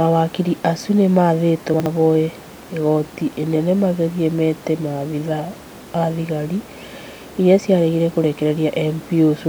Mawakiri acio nĩ mathĩtwo mahoye igoti inene magerie mete maabitha a thigari iria ciaregire kũrekereria MP ũci